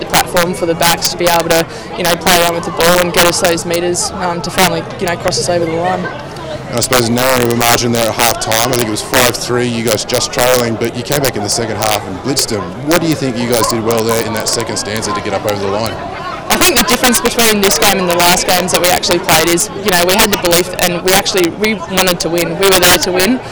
the platform for the backs to be able to, you know, play around with the ball and get us those meters um, to finally, you know, cross us over the line. And I suppose a margin there at half time. I think it was 5 3, you guys just trailing, but you came back in the second half and blitzed them. What do you think you guys did well there in that second stanza to get up over the line? I think the difference between this game and the last games that we actually played is, you know, we had the belief and we actually we wanted to win. We were there to win.